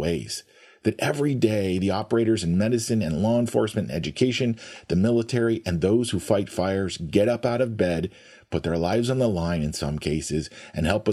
ways that every day the operators in medicine and law enforcement and education, the military, and those who fight fires get up out of bed, put their lives on the line in some cases, and help